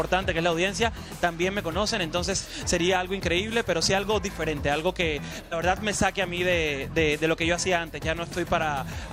importantes, que es la audiencia, también me conocen, entonces sería algo increíble, pero sí algo diferente, algo que verdad me saque a mí de, de lo que yo hacía antes, ya no estoy para